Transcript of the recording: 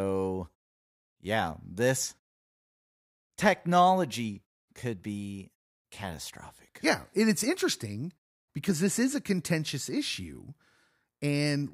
so yeah, this technology could be catastrophic. Yeah, and it's interesting because this is a contentious issue and